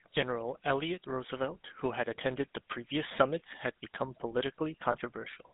General Elliott Roosevelt, who had attended the previous summits, had become politically controversial.